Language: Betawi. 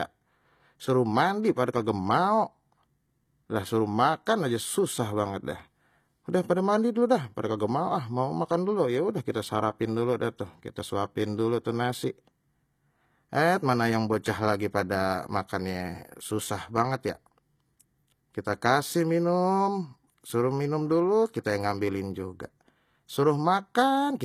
ya suruh mandi pada kagak mau suruh makan aja susah banget deh, udah pada mandi dulu dah, pada kagak mau ah mau makan dulu ya udah kita sarapin dulu dah tu, kita suapin dulu tuh nasi et mana yang bocah lagi pada makannye susah banget ya, kita kasih minum suruh minum dulu kita yang ngambilin juga, suruh makan